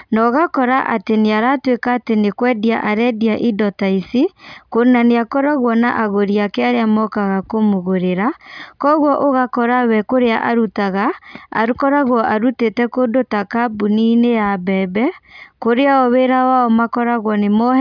na ũgakora atĩ nĩaratuĩka atĩ nĩkwendia arendia indo ta ici, kuona nĩakoragwo na agũri ake arĩa mokaga kũmũgũrĩra, koguo ũgakora we kũrĩa arutaga, akoragwo arutĩte kũndũ ta kambũninĩ ya mbembe, kũrĩa o wĩra wao makoragwo nĩmoheire